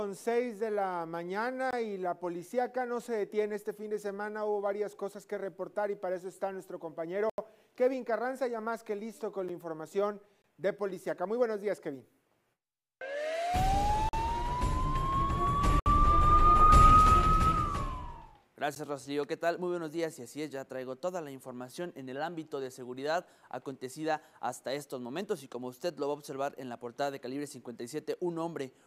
seis de la mañana y la policía acá no se detiene. Este fin de semana hubo varias cosas que reportar y para eso está nuestro compañero Kevin Carranza, ya más que listo con la información de policía acá. Muy buenos días, Kevin. Gracias, Rosilio. ¿Qué tal? Muy buenos días. Y así es, ya traigo toda la información en el ámbito de seguridad acontecida hasta estos momentos. Y como usted lo va a observar en la portada de calibre 57, un hombre